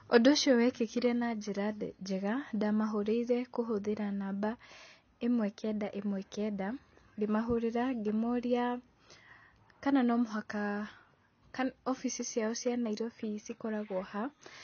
Ũndũ ũcio wekĩkire na njĩra njega, ndamahũrĩire kũhũthĩra namba ĩmwe-kenda-ĩmwe-kenda, ngĩmahũrĩra ngĩmoria kana no mũhaka, obici ciao cia Nairobi cikoragwo ha.